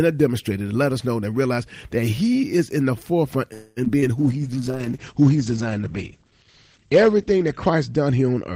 a demonstrator to let us know and realize that he is in the forefront in being who he's designed who he's designed to be. Everything that Christ done here on